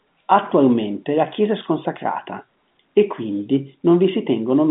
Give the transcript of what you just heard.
Attualmente la chiesa è sconsacrata e quindi non vi si tengono